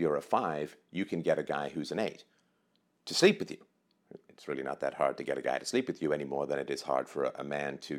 you're a five, you can get a guy who's an eight to sleep with you. It's really not that hard to get a guy to sleep with you any more than it is hard for a man to